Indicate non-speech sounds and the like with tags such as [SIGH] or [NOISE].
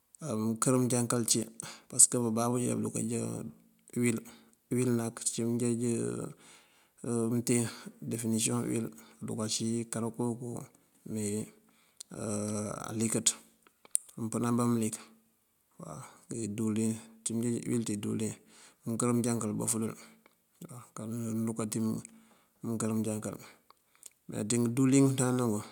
Á mënkër mënjankal cí pasëk bababú já bunkajá uwil. Uwil nak uncí mënjeej, [HESITATION] mënteen definisiyon uwil dukací kara kooku mee alinkiţ mëmpën ambá mëlik waw. Díwëlin, uncí mënjeej uwil dí diwëlin mënkër mënjankal abof dël, far mee mëndu katim mënkër mënjákal. Me ţí díwëlin ngëmënţandana ngun